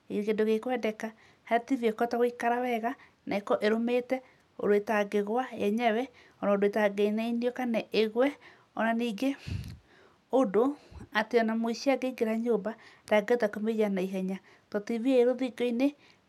kĩndũ gĩkwendeka, harĩ TV ĩkũhota gũikara wega na ĩkorwo ĩrũmĩte ũndũ ĩtangĩgwa yenyewe, ona ũndũ ĩtangĩinainio kana ĩgwe, ona ningĩ ũndũ atĩ ona mũici angĩingĩra nyũmba ndangĩhota kũmĩiya na ihenya. Tondũ TV ĩĩ rũthingo-inĩ